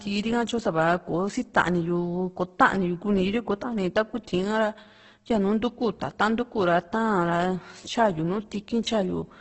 ntiiri ka tyo sa´va kò´o sitani yu ko tanii kuni ri ko ta´ni taku ti´ín ha ra yanu ntuku tata´n ntuku ra taan ra tyayu nùù tiki´n tyayu